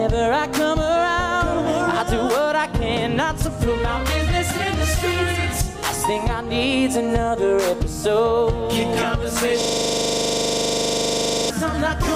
I come around I do what I can not to put my business in the streets Last thing I need another episode Keep conversation I'm not